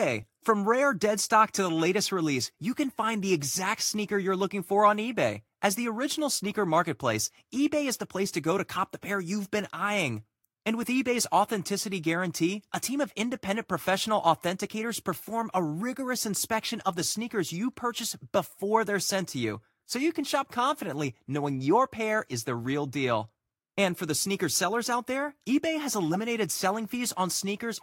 From rare dead stock to the latest release, you can find the exact sneaker you're looking for on eBay. As the original sneaker marketplace, eBay is the place to go to cop the pair you've been eyeing. And with eBay's authenticity guarantee, a team of independent professional authenticators perform a rigorous inspection of the sneakers you purchase before they're sent to you, so you can shop confidently knowing your pair is the real deal. And for the sneaker sellers out there, eBay has eliminated selling fees on sneakers